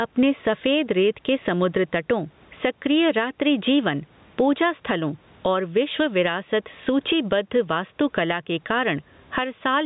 अपने सफेद रेत के समुद्र तटों, सक्रिय रात्रि जीवन, पूजा स्थलों और विश्व विरासत सूचीबद्ध वास्तुकला के कारण हर साल